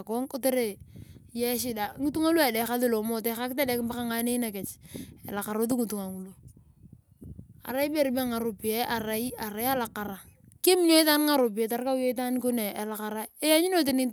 kotere eyai echich, kotere edekasi lomooo teyaka kitedek paka nganei nakech elakarasi ngitunga ngulu arai ibere be ngaropiyae arai alakara keminio itaan kon ngaropiyae torukau iyongitaan ngini elakara. Lanyuni